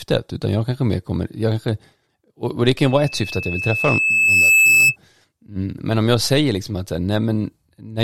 syftet utan jag kanske mer kommer, jag kanske, och, och det kan ju vara ett syfte att jag vill träffa de, de där personerna. Mm, men om jag säger liksom att nej men när